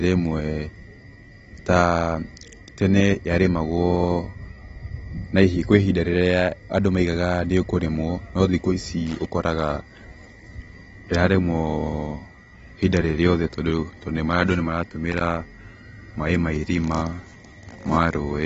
ĩmwe ta tene yarĩmagwo na kwĩ ihinda rĩrĩa andũ maugaga nĩĩkũrĩmwo, no thikũ ici ũkoraga ĩrarĩmwo ihinda rĩrĩothe tondũ andũ nĩmaratũmĩra maĩ ma irima, ma rũĩ.